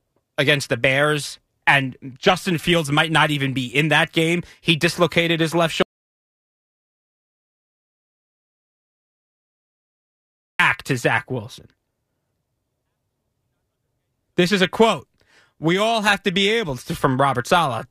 against the Bears, and Justin Fields might not even be in that game. He dislocated his left back to Zach Wilson. This is a quote. We all have to be able to, from Robert Saleh